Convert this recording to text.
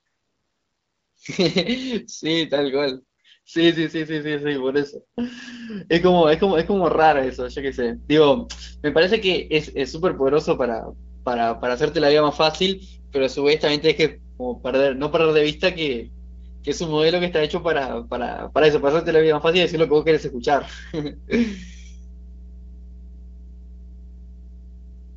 Sí, tal cual. Sí, sí, sí, sí, sí, sí, por eso. Es como, es como, es como raro eso, yo qué sé. Digo, me parece que es, es súper poderoso para, para, para hacerte la vida más fácil, pero a su vez también tienes que como perder, no perder de vista que, que es un modelo que está hecho para, para, para eso, para hacerte la vida más fácil y decir lo que vos querés escuchar.